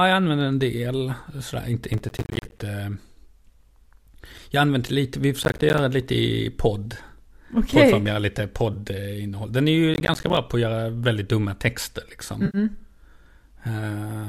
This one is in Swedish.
jag använder en del. Sådär, inte, inte till jätte... Jag använder lite, vi försökte göra lite i podd. Okay. Fortfarande lite poddinnehåll. Den är ju ganska bra på att göra väldigt dumma texter liksom. Mm. Uh,